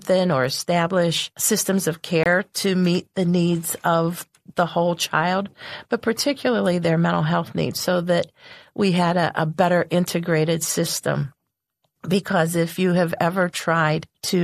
or establish systems of care to meet the needs of the whole child, but particularly their mental health needs, so that we had a, a, better integrated system. Because if you have ever tried